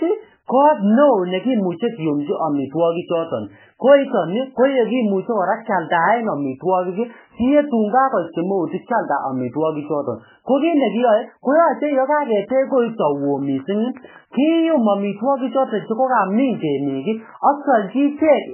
kot neo nekimuchi keyumji omitwokik choton koiton koyekimuchei kora kealdaen omitwokik siyetun kakoit kemeut kealdat omitwokik choton ko kiit nekiyoei koyochei yo kaketech koito oo mising' keyum omitwokik choton chekokamin temik akeolji iche